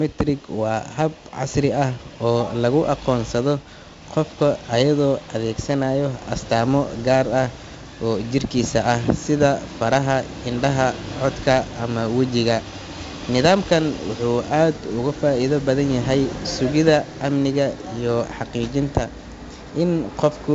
biometric waa hab casri ah oo lagu aqoonsado qofka iyadoo la adeegsanayo astaamo gaar ah oo jirkiisa ah, sida faraha, indhaha, codka ama wejiga. Nidaamkan wuxuu aad ugu faa’iido badan yahay sugidda amniga iyo xaqiijinta in qofku